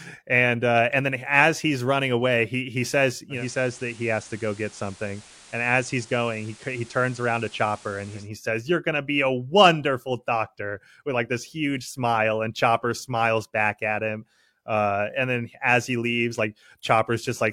and uh, and then as he's running away, he he says, you know, he says that he has to go get something. And as he's going, he he turns around to Chopper and he says, "You're gonna be a wonderful doctor," with like this huge smile. And Chopper smiles back at him. Uh, and then as he leaves, like Chopper's just like